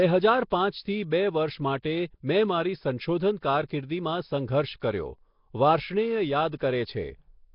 હજાર પાંચથી બે વર્ષ માટે, મેં મારી સંશોધન કારકીર્દિમાં સંઘર્ષ કર્યો, વાર્ષ્ણેય યાદ કરે છે.